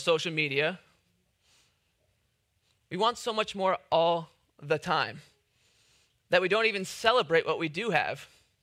social media. We want so much more all the time that we don't even celebrate what we do have.